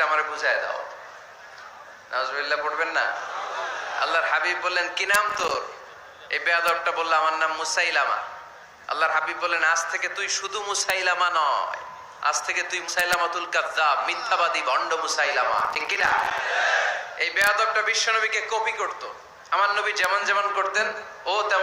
আমার বুঝায় দাও নাজবিল্লাহ পড়বেন না আল্লাহর হাবিব বললেন কি নাম তোর এই বেয়াদটা বললো আমার নাম মুসাইলামা আল্লাহর হাবিব বলেন আজ থেকে তুই শুধু মুসাইলামা নয় আজ থেকে তুই মুসাইলামাতুল কাদ্দাব মিথ্যাবাদী ভণ্ড মুসাইলামা ঠিক কিনা এই বেয়াদবটা বিশ্বনবীকে কপি করত আমার নবী যেমন যেমন করতেন ও তেমন